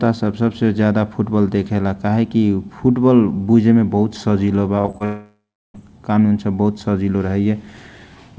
सब सबसे जयादा फुटबल देखेला काहेकी फुटबल बुझे मे बहुत र सजीलो बा ओ कर कानून बहुत सजीलो रहईए